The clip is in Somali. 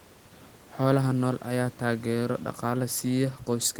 Xoolaha nool ayaa taageero dhaqaale siiya qoysaska.